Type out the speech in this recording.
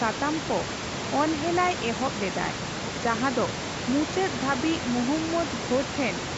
ᱥᱟᱛᱟᱢ ᱠᱚ ᱚᱱᱦᱮᱞᱟᱭ ᱮᱦᱚᱵ ᱞᱮᱫᱟᱭ ᱾ ᱡᱟᱸᱦᱟ ᱫᱚ ᱢᱩᱪᱟᱹᱫ ᱫᱷᱟᱹᱵᱤᱡ ᱢᱩᱦᱚᱢᱢᱫᱚ ᱜᱷᱳᱨ ᱴᱷᱮᱱ